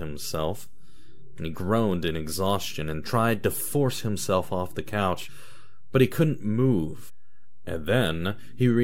himself. He groaned in exhaustion and tried to force himself off the couch, but he couldn't move. And then he